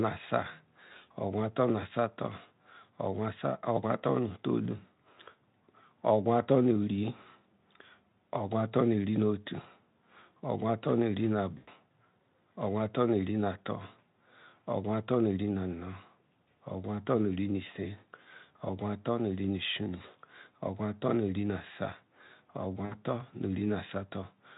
nu asa ogun atol nu asatol ogun atol nu tolu ogun atol nu iri ogun atol nu iri ntu otu ogun atol nu iri nu abo ogun atol nu iri nu atol ogun atol nu iri nu isin ogun atol nu iri nu ishinu ogun atol nu iri nu asa ogun atol nu iri nu asatol